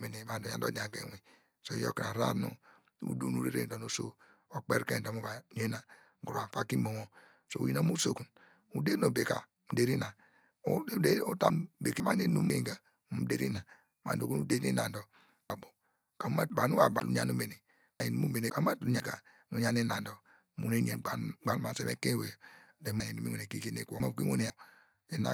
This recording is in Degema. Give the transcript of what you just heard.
mene ma dor uyan de odianke inwin so iyor kre ahrar nu uduw nu urere nu oso okperiken dor uva yena muva pake imo wor so iyin omo usokunu uduw nu ubi ka deri ina ude uta magne inum bekeny ka mu deri ina ma dor wor nu uderin ina dor banu wor abo abo kemu uma tul yan umene kemu uma tul yan umesen ka nu iyan ino dor mu wane yen banu uho nu uva suenete ekein ewey yor dor imov ka yan inum nu mi wane degene kuwo ina